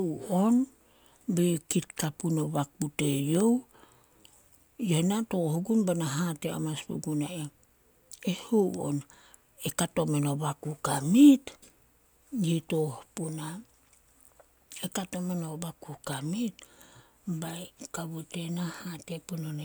on be youh kit kapu no baku teyouh." Ye na tooh ogun be na hate manas pugun e eh, "E hou on, e kato meno baku kamit." Yi tooh puna. E kato meno baku kamit. Bai kawo tena hate punon